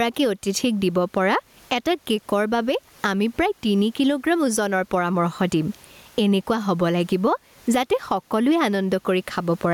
গৰাকী অতিথিক দিব পৰা এটা কে'কৰ বাবে আমি প্ৰায় তিনি কিলোগ্ৰাম ওজনৰ পৰামৰ্শ দিম। এনেকুৱা হ'ব লাগিব যাতে সকলোৱে আনন্দ কৰি খাব